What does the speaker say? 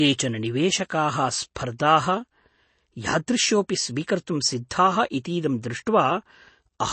केचन निवेशकाः स्फर्धाः यादृश्योऽपि स्वीकर्तुम् सिद्धाः इतीदं दृष्ट्वा